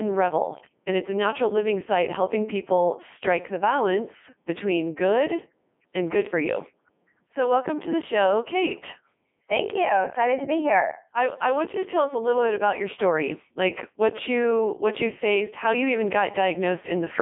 and Revel. And it's a natural living site helping people strike the balance between good and good for you. So, welcome to the show, Kate. Thank you. Excited to be here. I, I want you to tell us a little bit about your story, like what you what you faced, how you even got diagnosed in the